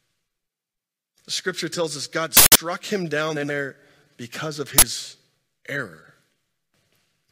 The scripture tells us God struck him down there because of his error.